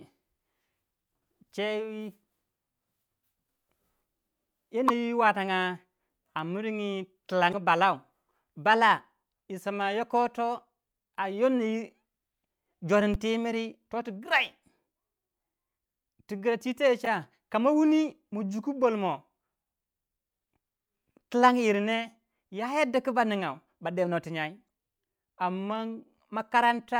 chei watanga a mirinigi tilangu balau. bala a yanayi wi wo yimiri yi soma toyir twi grai. ti gra twi teye cha koma wuni ma juka bolmo tilangu yir ne moninguwei ba demno ir tu nyai amman makaranta